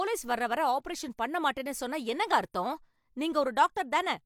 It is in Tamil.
போலீஸ் வர்ற வரை ஆபரேஷன் பண்ண மாட்டேன்னு சொன்னா என்னங்க அர்த்தம்? நீங்க ஒரு டாக்டர் தானே?